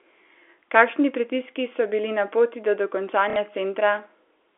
Kakšni pritiski so bili na poti do dokončanja centra?